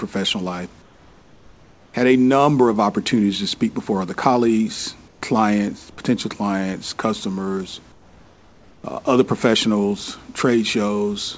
professional life, had a number of opportunities to speak before other colleagues, clients, potential clients, customers, uh, other professionals, trade shows,